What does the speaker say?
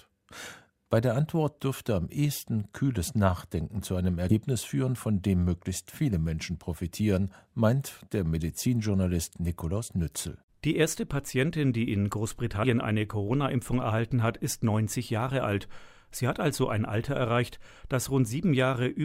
Bei der Antwort dürfte am ehesten kühles Nachdenken zu einem Ergebnis führen, von dem möglichst viele Menschen profitieren, meint der Medizinjournalist Nikolaus Nützel. Die erste Patientin, die in Großbritannien eine Corona-Impfung erhalten hat, ist 90 Jahre alt. Sie hat also ein Alter erreicht, das rund sieben Jahre